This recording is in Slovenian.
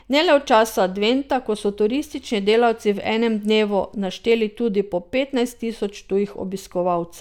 Ne le v času adventa, ko so turistični delavci v enem dnevu našteli tudi po petnajst tisoč tujih obiskovalcev.